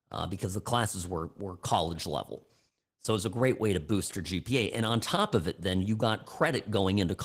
uh, because the classes were were college level, so it was a great way to boost your GPA. And on top of it, then you got credit going into